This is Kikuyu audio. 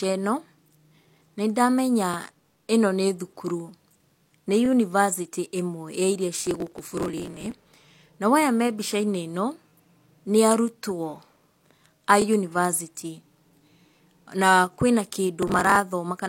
ĩno, nĩ ndamenya ĩno nĩ thukuru. Nĩ university ĩmwe ya iria ciĩ gũkũ bũrũri-inĩ. Nao aya me mbica-inĩ ĩno, nĩ arutwo a university, na kwĩna kĩndũ marathoma kana